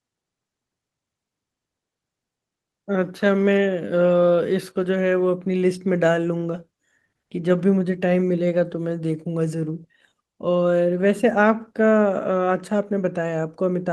अच्छा मैं अ, इसको जो है वो अपनी लिस्ट में डाल लूंगा कि जब भी मुझे टाइम मिलेगा तो मैं देखूंगा जरूर और वैसे आपका अ, अच्छा आपने बताया आपको अमिताभ